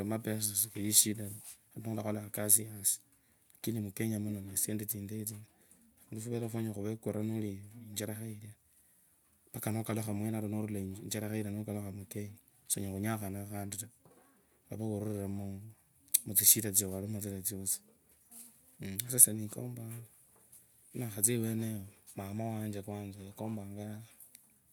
mapesa namakali sana, fundu fuvereo fwonyala khuvekurira noli icherekha ilio, mpaka nukalukha mukenya sunyala khunyakhana khandi taa, alavaa ururire mutsishida tsiawalimo tsilia tsosi sasa esie ndikompanga ninakhatsia iweneyo mama wanje kwanza yekompangaa